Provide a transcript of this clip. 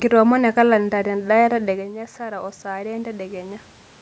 enkitomonoo e kalenda te endaa e tadekenya o sarah saa are entedekenya